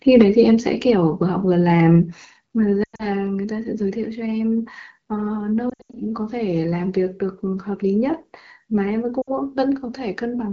khi đấy thì em sẽ kiểu vừa học vừa làm mà thực ra là người ta sẽ giới thiệu cho em ờ, nơi em có thể làm việc được hợp lý nhất mà em cũng vẫn có thể cân bằng